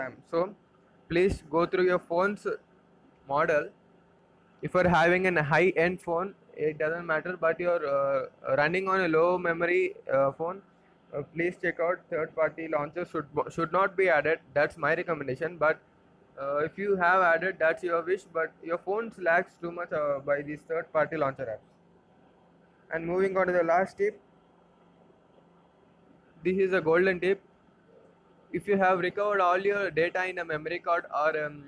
ram so please go through your phone's model if you're having a high end phone it doesn't matter but you're uh, running on a low memory uh, phone uh, please check out third party launchers should should not be added that's my recommendation but uh, if you have added that's your wish but your phone lags too much uh, by these third party launcher apps and moving on to the last tip this is a golden tip if you have recovered all your data in a memory card or um,